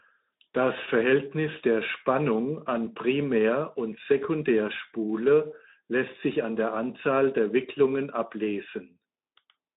Das Verhältnis der Spannung an Primär- und Sekundärspule lässt sich an der Anzahl der Wicklungen ablesen.